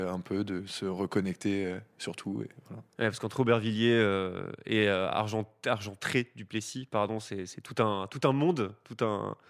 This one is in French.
euh, un peu, de se reconnecter euh, surtout. parce qu'entre Aubervilliers euh, et Argent, Argentré du Plessis, pardon, c'est tout un, tout un monde, tout un,